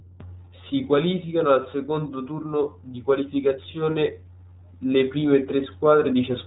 Si qualificano al secondo turno di qualificazione le prime tre squadre di ciascun